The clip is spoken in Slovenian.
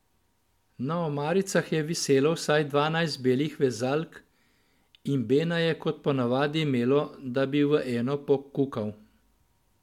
Na omaricah je viselo vsaj dvanajst belih vezalk in Bena je kot ponavadi imelo, da bi v eno pokukal.